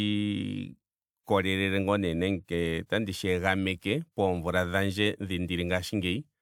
shi ikolelele ngaa nee nenge otandi shi egameke poomvula dhandje dhi ndili ngaashingeyi